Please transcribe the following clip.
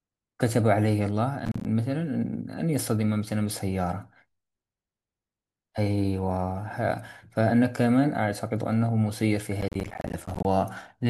كتب عليه الله أن مثلا أن يصطدم مثلا بسيارة أيوة ها- فأنا كمان أعتقد أنه مسير في هذه الحالة فهو